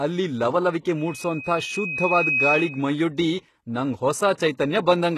ಅಲ್ಲಿ ಲವಲವಿಕೆ ಮೂಡ್ಸೋಂಥ ಶುದ್ಧವಾದ್ ಗಾಳಿಗ್ ಮೈಯೊಡ್ಡಿ ನಂಗ್ ಹೊಸ ಚೈತನ್ಯ ಬಂದಂಗಾಯ್ತು.